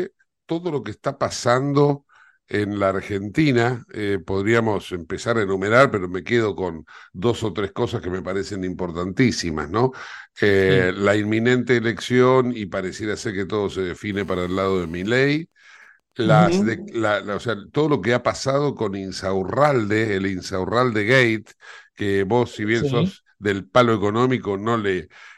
todo lo que está pasando en la Argentina. Eh, podríamos empezar a enumerar, pero me quedo con dos o tres cosas que me parecen importantísimas, ¿no? Eh, la inminente elección y pareciera ser que todo se define para el lado de mi ley. Las la, o sea, todo lo que ha pasado con Insaurralde, el Insaurralde Gate, que vos, si bien sos del palo económico, no le,